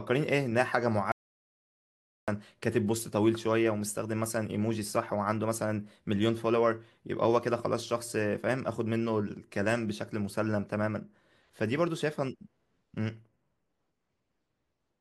مفكرين ايه انها حاجة معدة مثلا كاتب بوست طويل شوية ومستخدم مثلا ايموجي الصح وعنده مثلا مليون فولور يبقى هو كده خلاص شخص فاهم اخد منه الكلام بشكل مسلم تماما فدي برضو شايفها امم